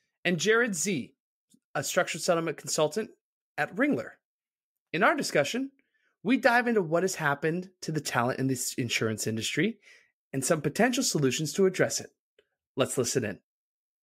and Jarrod Zea, a structured settlement consultant at Ringler. In our discussion, we dive into what has happened to the talent in this insurance industry and some potential solutions to address it. Let's listen in.